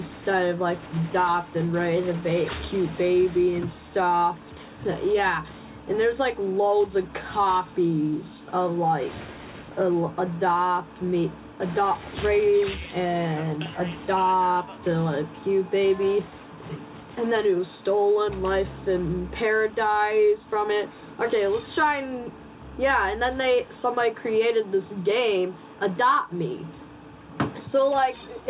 instead of like adopt and raise a ba cute baby and stuffed. Yeah, and there's like loads of copies of like adopt me, adopt raise and adopt a cute baby. And then it was stolen, life in paradise from it. Okay, let's try and yeah, and then they somebody created this game, Adopt Me, so like